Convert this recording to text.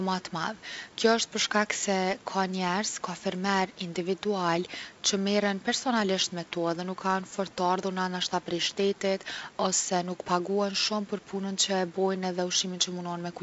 ma t’madh. Kjo osht për shkak se ka njerz, ka fermer individual, që merren personalisht me to edhe nuk kan fort t’ardhuna prej shtetit ose nuk paguhen shumë për punën që e bojn edhe ushqimin që munohen me e